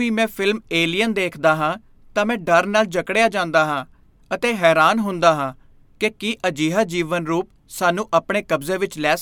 ਵੀ ਮੈਂ film "Alien" ਦੇਖਦਾ ਹਾਂ ਤਾਂ ਮੈਂ ਡਰ ਨਾਲ ਜਕੜਿਆਂ ਜਾਂਦਾ ਹਾਂ ਅਤੇ ਹੈਰਾਨ ਹੁੰਦਾ ਹਾਂ ਕਿ ਕੀ ਅਜਿਹਾ ਜੀਵਨ ਰੂਪ ਸਾਨੂੰ ਆਪਣੇ ਕਬਜ਼ੇ ਵਿੱਚ ਲੈ